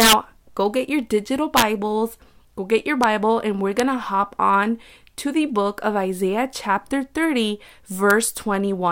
Now, go get your digital Bibles, go get your Bible, and we're going to hop on to the book of Isaiah, chapter 30, verse 21.